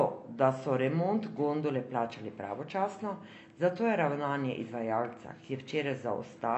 da so remont gondole plačali pravočasno, zato je ravnanje izvajalca, ki je včeraj zaustavil